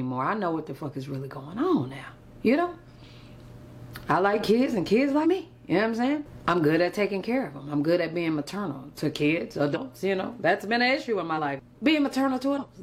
anymore. I know what the fuck is really going on now, you know. I like kids and kids me. You know what I'm saying? I'm good at taking care of them. I'm good at being maternal to kids, adults, you know. That's been an issue in my life. Being maternal to adults.